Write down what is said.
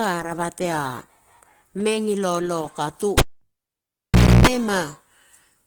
aravate a me ingi lolo okatu, pia